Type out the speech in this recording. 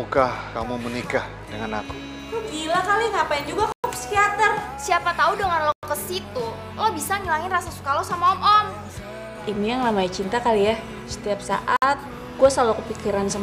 Maukah kamu menikah dengan aku? Lu gila kali ngapain juga ke psikiater? Siapa tahu dengan lo ke situ, lo bisa ngilangin rasa suka lo sama om-om. Ini yang namanya cinta kali ya. Setiap saat gue selalu kepikiran sama